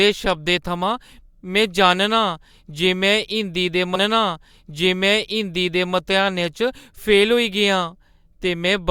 शब्दें थमां, में जाननी आं जे में हिंदी दे मतेहानै च फेल होई गेई आं ते में